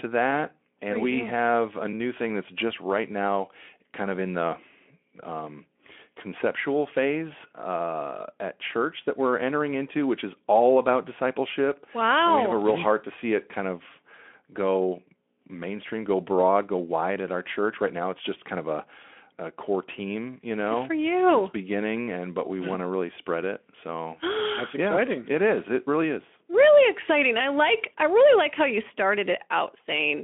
that and we have a new thing that's just right now kind of in the um, conceptual phase uh, at church that we're entering into, which is all about discipleship. Wow. And we have a real heart to see it kind of go mainstream, go broad, go wide at our church. Right now, it's just kind of a, a core team, you know. Good for you. It's beginning, and but we mm. want to really spread it. So that's exciting. Yeah, it is. It really is. Really exciting. I like. I really like how you started it out saying